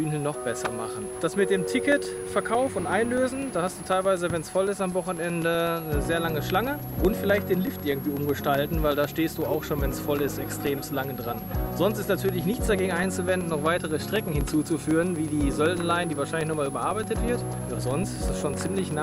Greenhill noch besser machen? Das mit dem Ticketverkauf und Einlösen, da hast du teilweise, wenn es voll ist am Wochenende, eine sehr lange Schlange. Und vielleicht den Lift irgendwie umgestalten, weil da stehst du auch schon, wenn es voll ist, extrem lange dran. Sonst ist natürlich nichts dagegen einzuwenden, noch weitere Strecken hinzuzuführen, wie die Söldenlein, die wahrscheinlich nochmal überarbeitet wird. Ja, sonst ist es schon ziemlich